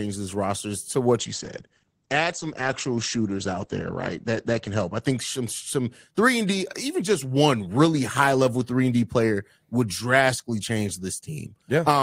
change this roster, is to what you said. Add some actual shooters out there, right? That that can help. I think some some three and D, even just one really high level three and D player would drastically change this team. Yeah.